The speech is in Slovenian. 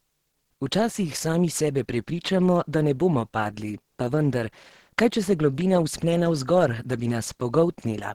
Včasih sami sebe prepričamo, da ne bomo padli, pa vendar, kaj če se globina vzpne navzgor, da bi nas pogoltnila?